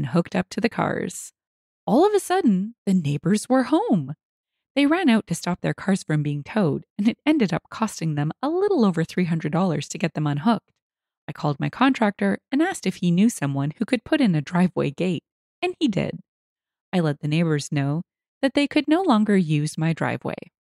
and hooked up to the cars. All of a sudden, the neighbors were home. They ran out to stop their cars from being towed, and it ended up costing them a little over $300 to get them unhooked. I called my contractor and asked if he knew someone who could put in a driveway gate, and he did. I let the neighbors know that they could no longer use my driveway.